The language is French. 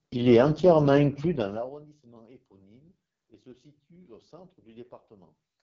Il est entièrement inclus dans l'arrondissement éponyme, et se situe au centre du département.